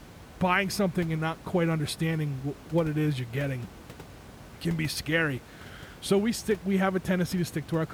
buying something and not quite understanding w- what it is you're getting can be scary. So we stick we have a tendency to stick to our